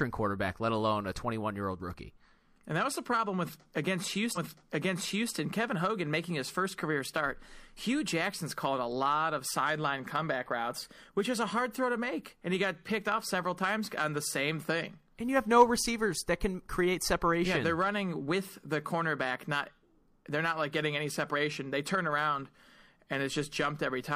quarterback, let alone a 21 year old rookie. And that was the problem with against Houston. Kevin Hogan making his first career start. Hue Jackson's called a lot of sideline comeback routes, which is a hard throw to make, and he got picked off several times on the same thing. And you have no receivers that can create separation. Yeah, they're running with the cornerback, not they're not like getting any separation. They turn around and it's just jumped every